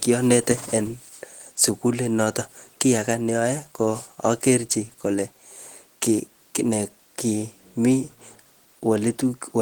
kianete eng sukulit notok. Kiy age ne ayae ko akerchi kole kiy ne kimi waletuk